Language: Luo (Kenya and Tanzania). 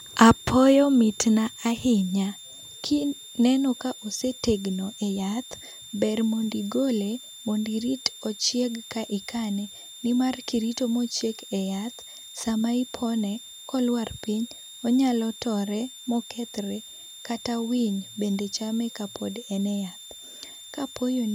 Apoyo mit na ahinya, ki ineno ka osetegno e yath ber mondo igole mondo irit ochieg e ka ikane nni mar ka irto ma ochiek e yath to sa ma ipone ko oluar piny onyalo tore ma okethere kata awiny bende chan ka pod en e yath. Ka apoyo